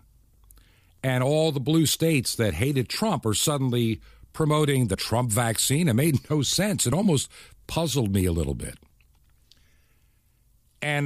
And all the blue states that hated Trump are suddenly promoting the Trump vaccine. It made no sense. It almost puzzled me a little bit. And,